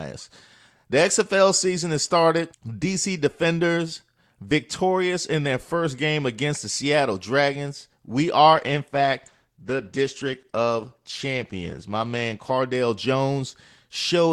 mass. The XFL season has started. DC Defenders victorious in their first game against the Seattle Dragons. We are, in fact, the District of Champions. My man Cardale Jones showed